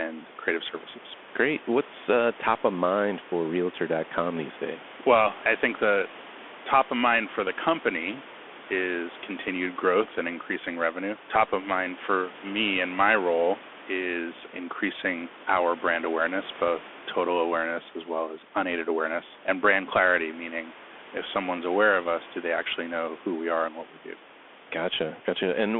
and creative services. Great. What's uh, top of mind for realtor.com these days? Well, I think the top of mind for the company is continued growth and increasing revenue. Top of mind for me and my role is increasing our brand awareness, both total awareness as well as unaided awareness, and brand clarity, meaning if someone's aware of us, do they actually know who we are and what we do? Gotcha. Gotcha. And